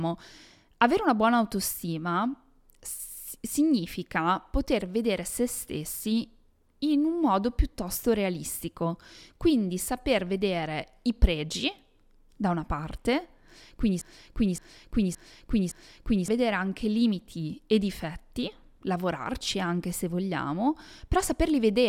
Avere una buona autostima s- significa poter vedere se stessi in un modo piuttosto realistico, quindi saper vedere i pregi da una parte, quindi vedere anche limiti e difetti, lavorarci anche se vogliamo, però saperli